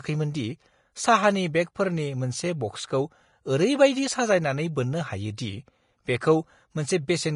सानाखैमोन दि साहानि बेगफोरनि मोनसे बक्सखौ ओरैबायदि साजायनानै बोननो हायो दि बेखौ मोनसे बेसेन